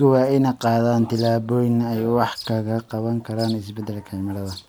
waa inay qaadaan tillaabooyin ay wax kaga qabanayaan isbeddelka cimilada.